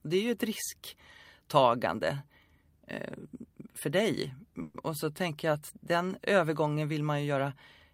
Det är ju ett risktagande eh, för dig. Och så tänker jag att den övergången vill man ju göra.